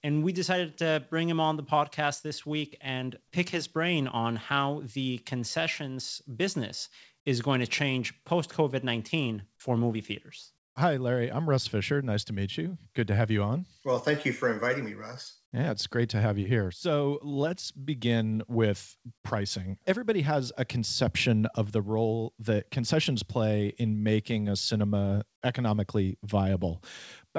And we decided to bring him on the podcast this week and pick his brain on how the concessions business is going to change post COVID 19 for movie theaters. Hi, Larry. I'm Russ Fischer. Nice to meet you. Good to have you on. Well, thank you for inviting me, Russ. Yeah, it's great to have you here. So let's begin with pricing. Everybody has a conception of the role that concessions play in making a cinema economically viable. But